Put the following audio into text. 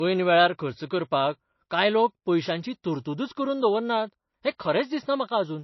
ऐन वेळार खर्च करपाक कांय लोक पयशांची तरतूदच करून दवरनात हें खरेंच दिसना म्हाका आजून.